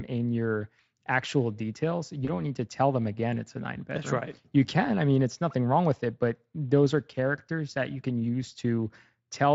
in your actual details, you don't need to tell them again it's a nine bedroom. That's right. You can. I mean, it's nothing wrong with it, but those are characters that you can use to tell